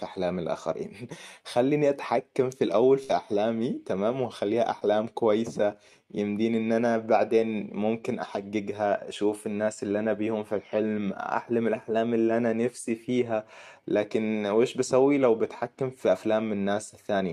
أحلام الأخرين؟ خليني أتحكم في الأول في احلامي, تمام. واخليها أحلام كويسة. يمديني إن أنا بعدين ممكن أحققها أشوف الناس اللي أنا بهم في الحلم أحلم الأحلام اللي أنا نفسي فيها. لكن وش بسوي لو بتحكم في افلام الناس الثانية